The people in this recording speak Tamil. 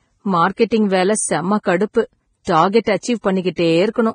மார்க்கெட்டிங் வேலை செம கடுப்பு ! டார்கெட் அச்சீவ் பண்ணிக்கிட்டே இருக்கணும்.